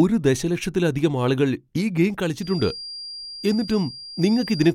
ഒരു ദശലക്ഷത്തിലധികം ആളുകൾ ഈ ഗെയിം കളിച്ചിട്ടുണ്ട്. എന്നിട്ടും നിങ്ങക്ക്